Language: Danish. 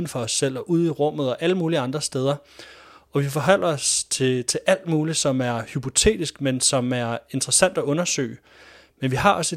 for os selv og ude i rummet og alle mulige andre steder. Og vi forholder os til, til alt muligt, som er hypotetisk, men som er interessant at undersøge. Men vi har også